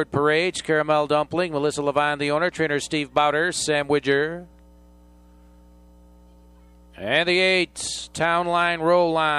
Parades, Caramel Dumpling, Melissa Levine, the owner, trainer Steve Bowder, Sam Widger. And the eight, Town Line Roll Line,